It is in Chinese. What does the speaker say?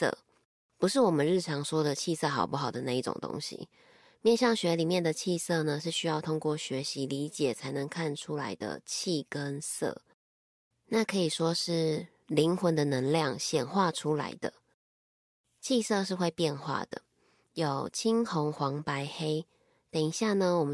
色，不是我们日常说的气色好不好”的那一种东西。面相学里面的气色呢，是需要通过学习理解才能看出来的气跟色，那可以说是灵魂的能量显化出来的。气色是会变化的，有青、红、黄、白、黑。等一下呢，我们